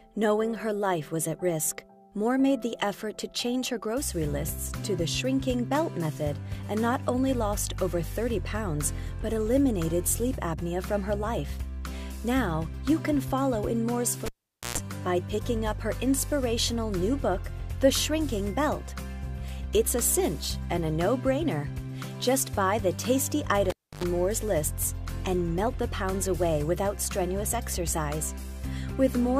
Knowing her life was at risk, Moore made the effort to change her grocery lists to the shrinking belt method and not only lost over 30 pounds, but eliminated sleep apnea from her life. Now, you can follow in Moore's by picking up her inspirational new book, The Shrinking Belt, it's a cinch and a no-brainer. Just buy the tasty items Moore's lists and melt the pounds away without strenuous exercise. With Moore's